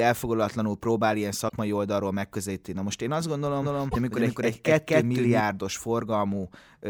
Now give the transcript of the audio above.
elfogadatlanul próbál ilyen szakmai oldalról megközelíteni. Na most én azt gondolom, amikor egy, egy kettő milliárdos forgalmú ö,